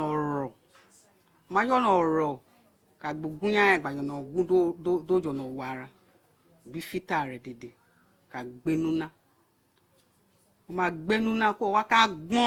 ro o ma jolo ro wo ka gba ugun yan gba jolo guo do jolo wa ara bi filter re dede wo ka gbe ni una wo ma gbe ni una kuri wo waka